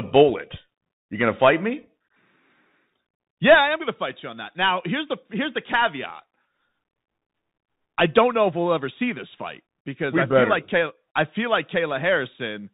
bullet? You gonna fight me? Yeah, I am gonna fight you on that. Now, here's the here's the caveat. I don't know if we'll ever see this fight because we I better. feel like Kayla, I feel like Kayla Harrison.